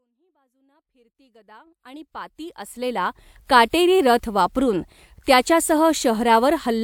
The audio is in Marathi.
दोन्ही बाजूंना फिरती गदा आणि पाती असलेला काटेरी रथ वापरून त्याच्यासह शहरावर हल्ला